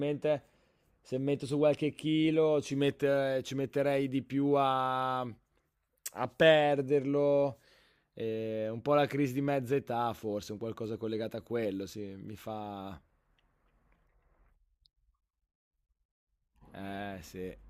sicuramente se metto su qualche chilo ci, mette- ci metterei di più a, a perderlo. Eh, un po' la crisi di mezza età, forse, un qualcosa collegato a quello, sì, mi fa... Eh, sì,